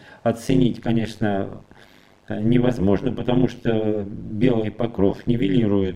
оценить, конечно, Э, невозможно, потому что белый покров нивелирует